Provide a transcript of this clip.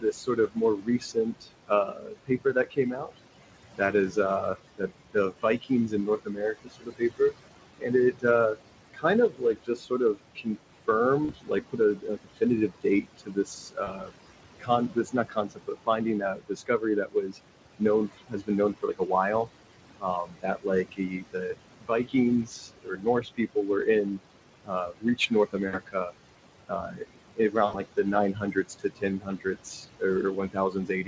this sort of more recent uh, paper that came out. That is uh, that the Vikings in North America sort of paper, and it uh, kind of like just sort of confirmed, like put a, a definitive date to this uh, con this not concept, but finding that discovery that was known has been known for like a while. Um, that like the Vikings or Norse people were in uh, reached North America uh, around like the 900s to 1000s or, 1000s